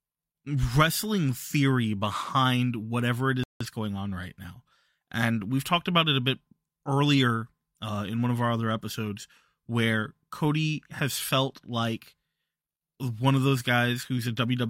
wrestling theory behind whatever it is going on right now. And we've talked about it a bit earlier uh, in one of our other episodes where Cody has felt like one of those guys who's a WWE